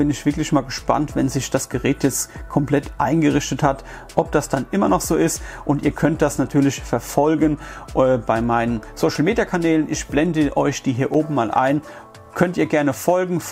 bin ich wirklich mal gespannt, wenn sich das Gerät jetzt komplett eingerichtet hat, ob das dann immer noch so ist. Und ihr könnt das natürlich verfolgen äh, bei meinen Social Media Kanälen. Ich blende euch die hier oben mal ein. Könnt ihr gerne folgen,